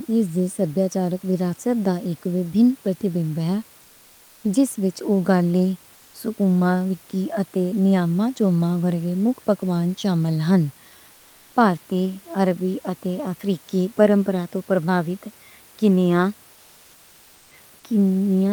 اس دس سبھیاچاری وراثت دا اک وکھرا عکس ہے۔ جس وچ اوگالی، سکوما ویکی اور نیاما چوما ورگے مکھ پکوان شامل ہن۔ پارٹی، عربی اور افریقی روایت توں متاثر کینیا